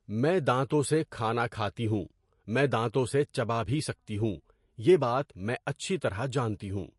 میں دانتوں سے کھانا کھاتی ہوں میں دانتوں سے چبا بھی سکتی ہوں یہ بات میں اچھی طرح جانتی ہوں.